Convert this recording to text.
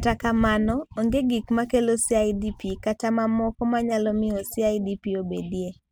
kamano, onge gik makelo CIDP kata gik mamoko manyalo miyo CIDP obedie.